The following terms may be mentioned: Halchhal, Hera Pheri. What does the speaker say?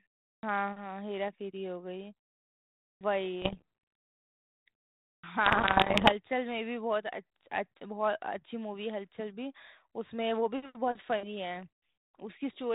हाँ हाँ हेरा फेरी हो गई वही हाँ हलचल में भी बहुत अच्छ, अच्छ, बहुत अच्छी मूवी है हलचल भी उसमें वो भी बहुत फनी है उसकी स्टोरी